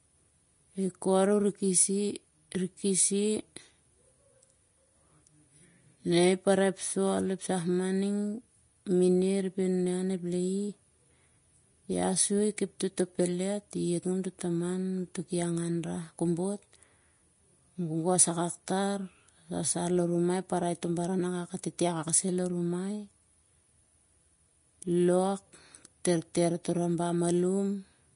ikor u rikis i, rikis i darai ep sol mah ep samah ning, ep ianian ep laie. ias soi kep toh pellet iet ngamtoh taman amtoh ki angan rah kobot. gogos akak tar sarsar lon rumai, parai toh baran atete akak atete akak i sai lon rumai lok. terter toh raba malum